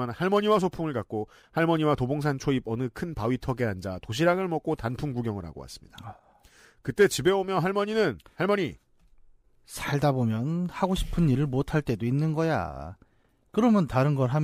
할머니와 소풍을 갔고 할머니와 도봉산 초입 어느 큰 바위 턱에 앉아 도시락을 먹고 단풍 구경을 하고 왔습니다. 아. 그때 집에 오면 할머니는 할머니 살다 보면 하고 싶은 일을 못 할 때도 있는 거야. 그러면 다른 걸 하면